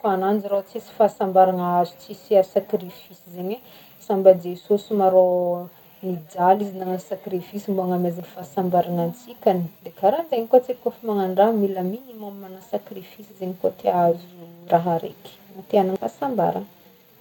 agnanjy rô tsisy fahasambaragna azo tsisy sacrifice zegny e, sa mba Jesosy ma rô nijaly izy nagnagno sacrifice mbô hagnamezagny fahasambaragna antsikagny, de karaha zegny koa antsikagny kaofa magnagno raha mila minimum agna sacrifice zegny kô tià ahazo raha reky na te hagnagny fahasambaragny.